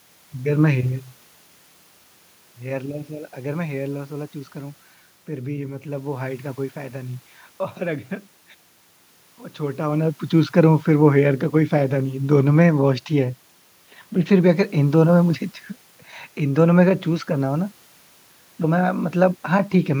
अगर मैं hair hair loss वाला अगर मैं हेयर लॉस वाला चूज करूँ फिर भी मतलब वो हाइट का कोई फायदा नहीं और अगर वो छोटा होना चूज करूँ फिर वो हेयर का कोई फायदा नहीं दोनों में worst ही है बट फिर भी अगर इन दोनों में मुझे इन दोनों में अगर चूज करना हो ना तो मैं मतलब हाँ ठीक है